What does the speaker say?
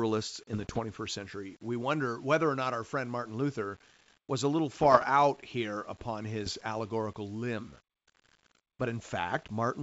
literalists in the 21st century, we wonder whether or not our friend Martin Luther was a little far out here upon his allegorical limb. But in fact, Martin